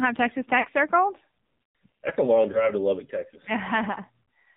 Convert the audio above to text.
have Texas Tech circled? That's a long drive to Lubbock, Texas.